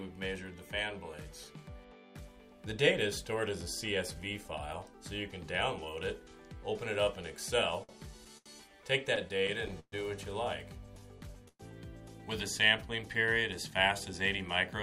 we've measured the fan blades. The data is stored as a CSV file, so you can download it, open it up in Excel, take that data and do what you like. With a sampling period as fast as 80